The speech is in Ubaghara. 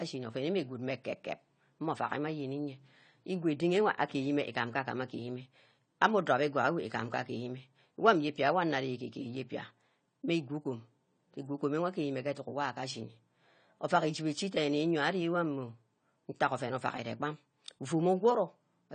ashini, abbe good mme eke kep, mme ovack wor ayeni-mmeh igwe-din nweh igame iga agame agear mmeh amme ijop igwa ewe igam iga agear mmeh iwon ibia wor onor arear agear-gear iyibia woh igugom ichi ne-ameh wor amah ntaghe oben ovack ire iob uwm uguru